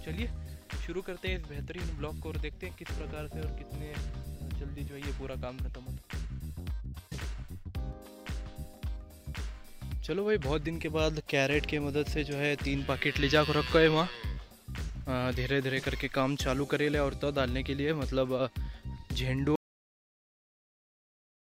चलिए शुरू करते हैं इस बेहतरीन ब्लॉग को और देखते हैं किस प्रकार से और कितने जल्दी जो है ये पूरा काम खत्म होता है चलो भाई बहुत दिन के बाद कैरेट के मदद से जो है तीन पैकेट ले जाकर रख गए है वहाँ धीरे धीरे करके काम चालू ले और तो डालने के लिए मतलब झेंडू